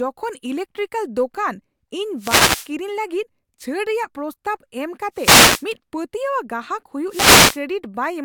ᱡᱚᱠᱷᱚᱱ ᱤᱞᱮᱠᱴᱨᱤᱠᱮᱞ ᱫᱳᱠᱟᱱ ᱤᱧ ᱵᱟᱞᱠ ᱠᱤᱨᱤᱧ ᱞᱟᱹᱜᱤᱫ ᱪᱷᱟᱹᱲ ᱨᱮᱭᱟᱜ ᱯᱨᱚᱥᱛᱟᱵᱽ ᱮᱢ ᱠᱟᱛᱮ ᱢᱤᱫ ᱯᱟᱹᱛᱭᱟᱹᱣᱟᱱ ᱜᱟᱦᱟᱠ ᱦᱩᱭᱩᱜ ᱞᱟᱹᱜᱤᱫ ᱠᱨᱮᱰᱤᱴ ᱵᱟᱭ